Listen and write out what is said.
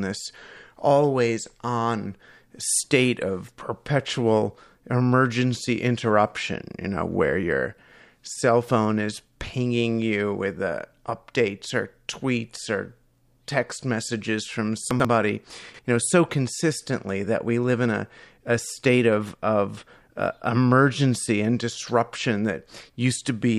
this always on state of perpetual emergency interruption, you know, where your cell phone is pinging you with uh, updates or tweets or text messages from somebody, you know, so consistently that we live in a, a state of, of uh, emergency and disruption that used to be